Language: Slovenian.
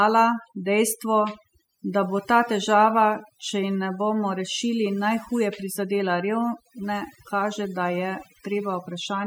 dejstvo, da bo ta težava, če je ne bomo rešili, najhuje prizadela revne, kaže, da je treba vprašanje